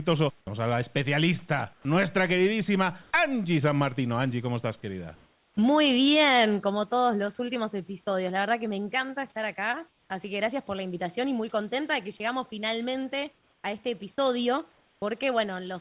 exitosos, vamos a la especialista, nuestra queridísima Angie San Martino. Angie, ¿cómo estás, querida? Muy bien, como todos los últimos episodios. La verdad que me encanta estar acá. Así que gracias por la invitación y muy contenta de que llegamos finalmente a este episodio, porque bueno, en los